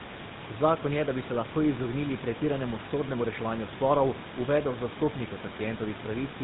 Zakon je, da bi se lahko izognili pretiranemu sodnemu reševanju sporov, uvedel zastopnike pacientovih pravic